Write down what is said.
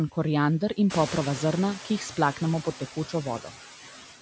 koriander in poprova zrna, ki jih splaknemo pod tekočo vodo.